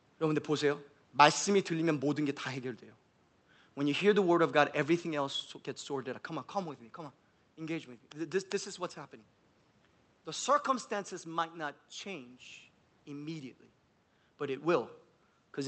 여러분들 보세요. 말씀이 들리면 모든 게 다 해결돼요. When you hear the word of God, everything else gets sorted out. Come on, come with me. Come on. Engage with me. This, this is what's happening. The circumstances might not change immediately, but it will. Because